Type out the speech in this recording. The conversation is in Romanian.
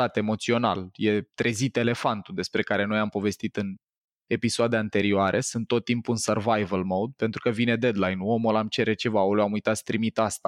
emoțional. E trezit elefantul despre care noi am povestit în episoade anterioare, sunt tot timpul în survival mode, pentru că vine deadline-ul, omul am cere ceva, o am uitat să trimit asta